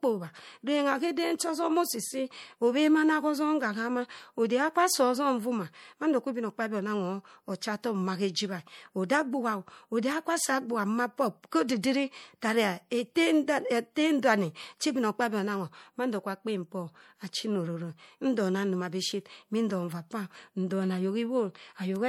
ikpokpobha, rengha khe eden ohi ikpokpe bha, rengha khe eden cha osom osisi abhemana kho osom ghahama. Odema nwa kwa sii obom nvoma, mando kwu ibinokpabi anangha ochatok moma khe ejibha eh. Ode agbugha o. odema nwo kwa asii agbugha mboma por kha odidiri tara etem dane chi ibinokpabi onangho mando kwa akpenpor echina ororo eh. Ndoma nnoma bishit nim ndon vaa pam ndon ayok iwon, ayok